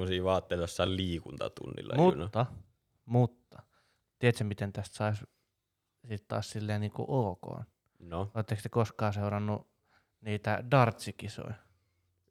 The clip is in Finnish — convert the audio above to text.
vaatteita jossain liikuntatunnilla. Mutta, juna. mutta, tiedätkö miten tästä saisi sitten taas silleen niin kuin ok? No. Oletteko te koskaan seurannut niitä dartsikisoja?